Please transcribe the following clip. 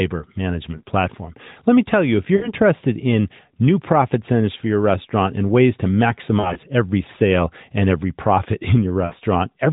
labor management platform. Let me tell you, if you're interested in new profit centers for your restaurant and ways to maximize every sale and every profit in your restaurant.